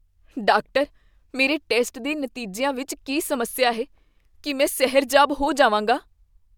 Doctor, ਮੇਰੇ test ਦੇ ਨਤੀਜਿਆਂ ਵਿੱਚ ਕੀ ਸਮੱਸਿਆ ਹੈ? ਕੀ ਮੈਂ ਸਿਹਰਜਾਬ ਹੋ ਜਾਵਾਂਗਾ?